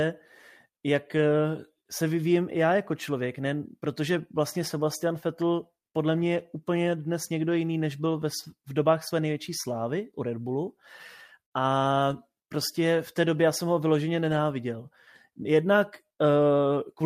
jak eh, se vyvíjím i já jako člověk, ne? protože vlastně Sebastian Vettel podle mě je úplně dnes někdo jiný, než byl ve, v dobách své největší slávy u Red Bullu a prostě v té době já jsem ho vyloženě nenáviděl. Jednak eh, kvůli